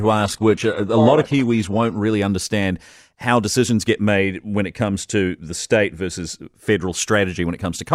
to ask, which uh, a, a lot right. of Kiwis won't really understand how decisions get made when it comes to the state versus federal strategy when it comes to